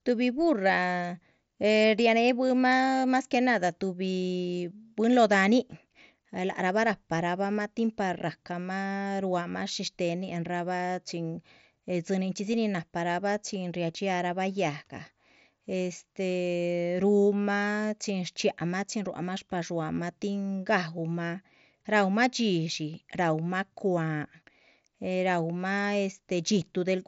tuhbi buhrr-i’hn riahne bwiinn- ma tuhbi bwiinnlo dahan-i’hn tin rahcama ru’ama xica xteenn-i’hnba chin riaca’hara’hba yahga ru’nma chin rchia’han ma chin rwa’hama ballu’nma tin gahw ma. Rahw bna dxihlli, rahw ma cwa’n, rahwa ma dxihtu